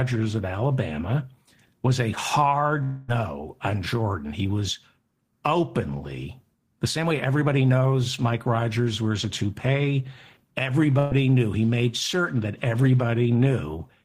Rogers of Alabama was a hard no on Jordan. He was openly the same way everybody knows Mike Rogers wears a toupee, everybody knew. He made certain that everybody knew